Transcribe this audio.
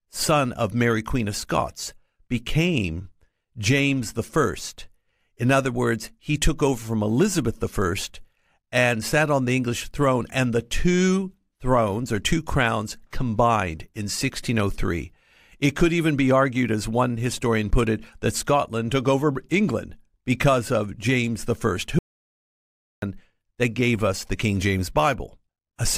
son of Mary Queen of Scots, became James I, in other words, he took over from Elizabeth I and sat on the English throne, and the two thrones or two crowns combined in 1603. It could even be argued, as one historian put it, that Scotland took over England because of James I, who, man that gave us the King James Bible. A